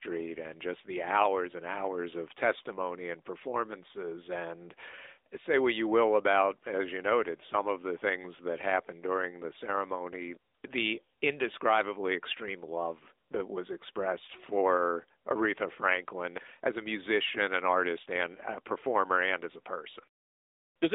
street and just the hours and hours of testimony and performances. And say what you will about, as you noted, some of the things that happened during the ceremony, the indescribably extreme love that was expressed for Aretha Franklin as a musician, an artist, and a performer, and as a person. Does